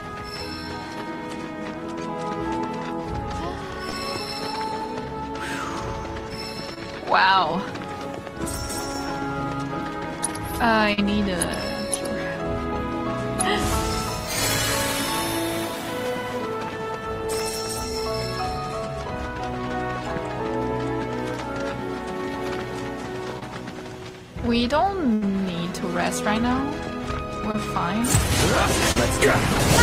Wow. I need a... we don't need to rest right now. We're fine. Let's go.